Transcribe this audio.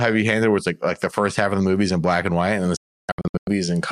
heavy handed where it's like like the first half of the movie is in black and white and the second half of the movie is in